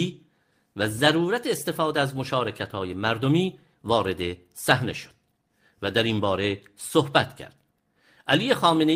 و ضرورت استفاده از مشارکت های مردمی وارد صحنه شد و در این باره صحبت کرد علی خامنه